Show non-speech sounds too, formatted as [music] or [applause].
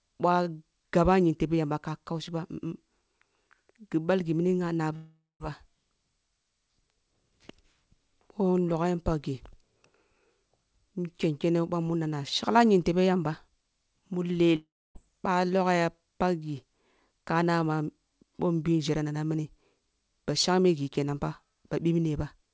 ba gaba ying tebe yamba ka kaushi ba [hesitation] ghi gbal ghi mini ah nah ba boh yin logho yin pag ghi yin ken kene woh mu nana shagla ying tebe yamba ma lela ba logha ya pag ghi ka nanma boh nbi njere nana mini ba shangme ghi kenan pha ba ъibne ba